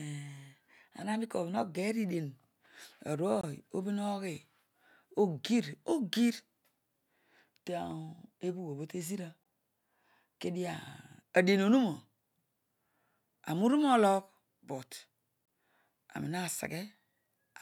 ana roan kuabho heghety ridie arooy obim oghi ogir ogir tan ebugh obho tezira kedio an adien ohuma amiuneroa logh but aninaseghe